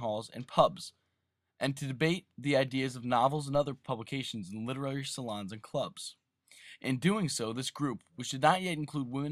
halls, and pubs, and to debate the ideas of novels and other publications in literary salons and clubs. In doing so, this group, which did not yet include women,